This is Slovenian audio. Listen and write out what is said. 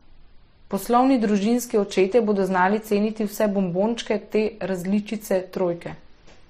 Poslovni družinski očetje bodo znali ceniti vse bonbončke te različice trojke.